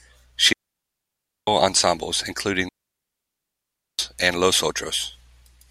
She several ensembles, including and Los Otros.